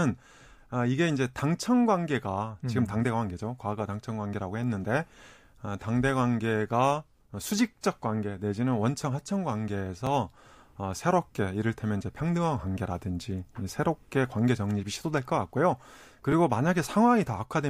아, 이게 이제 당청 관계가 음. 지금 당대 관계죠. 과거 당청 관계라고 했는데 아, 당대 관계가 수직적 관계 내지는 원청 하청 관계에서 어, 새롭게 이를테면 이제 평등한 관계라든지 새롭게 관계 정립이 시도될 것 같고요. 그리고 만약에 상황이 더